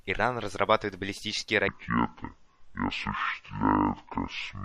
Иран разрабатывает баллистические ракеты и осуществляет